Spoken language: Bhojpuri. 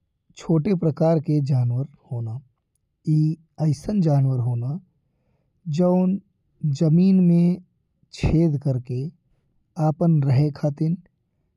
छोटे प्रकार के जानवर होला। ई अइसन जनवर होला जवन जमीन में छेद करके आपन रहे खातिर